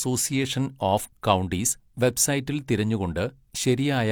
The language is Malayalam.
അസോസിയേഷൻ ഓഫ് കൗണ്ടീസ് വെബ്സൈറ്റിൽ തിരഞ്ഞുകൊണ്ട് ശരിയായ